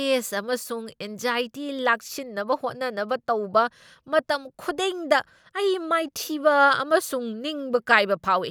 stress ꯑꯃꯁꯨꯡ anxiety ꯂꯥꯛꯁꯤꯟꯅꯕ ꯍꯣꯠꯅꯅꯕ ꯇꯧꯕ ꯃꯇꯝꯈꯨꯗꯤꯡꯗ ꯑꯩ ꯃꯥꯏꯊꯤꯕ ꯑꯃꯁꯨꯡ ꯅꯤꯡꯕ ꯀꯥꯏꯕ ꯐꯥꯎꯏ